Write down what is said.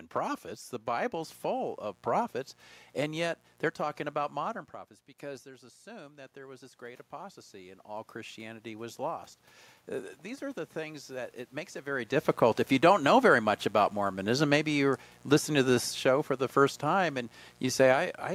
in prophets. The Bible's full of prophets, and yet they're talking about modern prophets because there's assumed that there was this great apostasy and all Christianity was lost. Uh, these are the things that it makes it very difficult. If you don't know very much about Mormonism, maybe you're listening to this show for the first time and you say, I, I